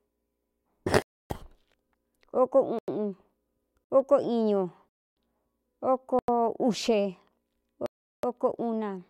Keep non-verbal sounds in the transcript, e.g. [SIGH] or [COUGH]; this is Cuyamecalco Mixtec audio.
[NOISE] oko uñu oko uꞌxe ko u na